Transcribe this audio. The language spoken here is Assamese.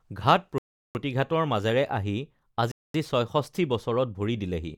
ঘাত প্ৰতিঘাতৰ মাজেৰে অহি আজি ছয়ষষ্ঠি বছৰত ভৰি দিলেহি